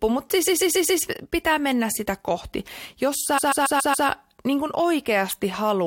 mutta siis pitää mennä sitä kohti, jossa niin kuin oikeasti haluat